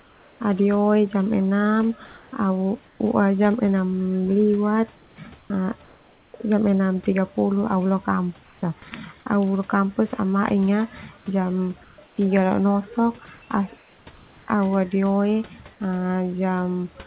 adio oe jam enam au ua kakau jam enam liwat au lao leo kampus